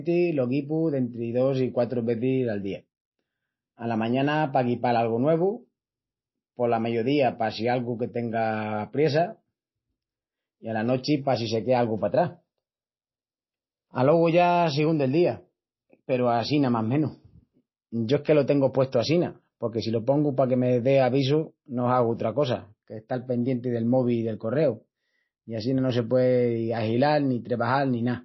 corrienti lo guipu dentri dos i quatru vezis al día. Ala mañana pa guipal algu nuevu. Pola meyodía pa si algu que tenga priessa i ala nochi pa si se quea algu patrás. Alogu ya sigún del día, peru assina más menus. Yo es que lo tengu puestu assina porque si lo pongu paque me dé avisu no hagu otra cosa qu'estal pendienti del mobi i del correu, i assina no se puei ahilal ni trebajal ni ná.